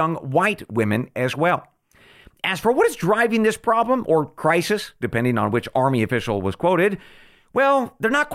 young white women as well. As for what is driving this problem or crisis, depending on which Army official was quoted, well, they're not